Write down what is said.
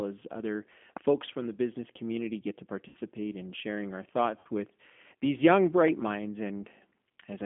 as other folks from the business community get to participate in sharing our thoughts with these young bright minds. And as I